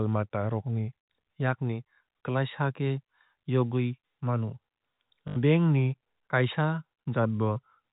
mata rogni yakni klaisa khe yogwui mano. Beng ni kaisa jaat bo